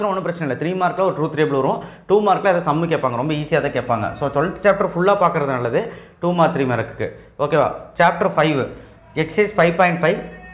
ஒன்றும் பிரச்சனை இல்லை த்ரீ மார்க்கில் ஒரு ட்ரூத் டேபிள் வரும் டூ மார்க்கில் அதை சம்மு கேட்பாங்க ரொம்ப ஈஸியாக தான் கேட்பாங்க ஸோ டுவெல்த் சாப்டர் ஃபுல்லாக பார்க்குறது நல்லது டூ மார்க் த்ரீ மார்க்குக்கு ஓகேவா chapter five exercise five point five